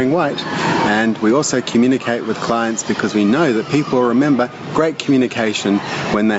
white. And we also communicate with clients because we know that people remember great communication when they're